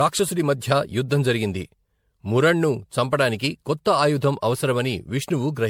రాక్షసుడి మధ్య యుద్ధం జరిగింది, మురణ్ను చంపడానికి కొత్త ఆయుధం అవసరమని విష్ణువు